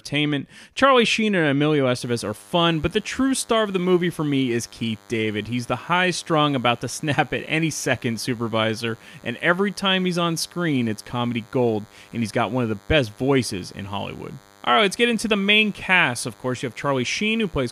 entertainment. Charlie Sheen and Emilio Estevez are fun, but the true star of the movie for me is Keith David. He's the high strung, about to snap at any second supervisor, and every time he's on screen, it's comedy gold, and he's got one of the best voices in Hollywood. All right, let's get into the main cast. Of course, you have Charlie Sheen, who plays